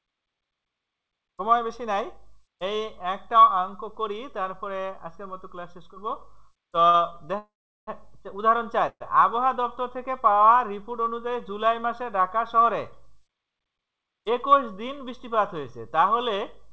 সময় বেশি নাই এই একটা অঙ্ক করি তারপরে আজকের মতো ক্লাস শেষ করব তো উদাহরণ চার আবহাওয়া দপ্তর থেকে পাওয়া রিপোর্ট অনুযায়ী জুলাই মাসে ঢাকা শহরে একুশ দিন বৃষ্টিপাত হয়েছে তাহলে